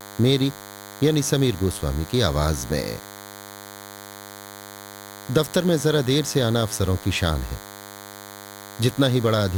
मेरी यानी समीर गोस्वामी की आवाज में दफ्तर में जरा देर से आना अफसरों की शान है जितना ही बड़ा